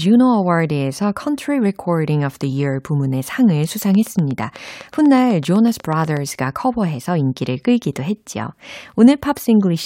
Juno Award에서 Country Recording of the Year 부문의 상을 수상했습니다. 훗날 Jonas Brothers가 커버해서 인기를 끌기도 했죠 오늘 팝스 잉글리시는